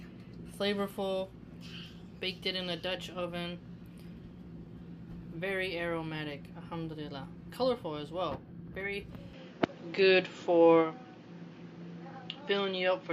flavorful, baked it in a Dutch oven, very aromatic, alhamdulillah. Colorful as well, very good for filling you up for